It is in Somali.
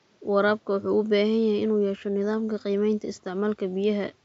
Waraabka wuxuu u baahan yahay inuu yeesho nidaamka qiimaynta isticmaalka biyaha.